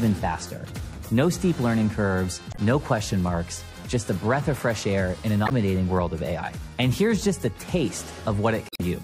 faster. No steep learning curves, no question marks, just a breath of fresh air in an intimidating world of AI. And here's just a taste of what it you.